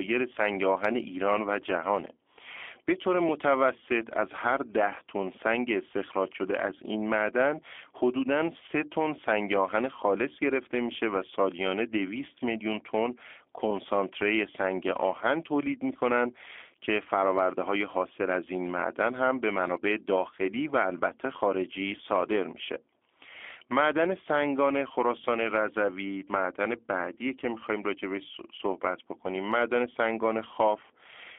سنگ آهن ایران و جهانه به طور متوسط از هر ده تن سنگ استخراج شده از این معدن حدوداً سه تن سنگ آهن خالص گرفته میشه و سالیانه دویست میلیون تن کنسانتره سنگ آهن تولید میکنن که فراورده های حاصل از این معدن هم به منابع داخلی و البته خارجی صادر میشه معدن سنگان خراسان رضوی معدن بعدی که میخوایم راجبش صحبت بکنیم معدن سنگان خاف